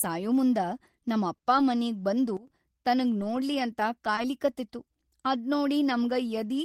ಸಾಯಮುಂದ ನಮ್ ಅಪ್ಪಾ ಮನಿಗ್‌ ಬಂದು ತನಗ್‌ ನೋಡ್ಲಿ ಅಂತ ಕಾಯ್ಲಿಕತ್ತಿತ್ತು, ಅದ್ನೋಡಿ‌ ನಮ್ಗ ಯದಿ